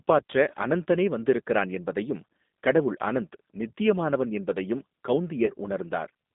காப்பாற்ற அனந்தனே வந்திருக்கிறான் என்பதையும், கடவுள் அனந்த், நித்தியமானவன் என்பதையும் கௌந்தியர் உணர்ந்தார்.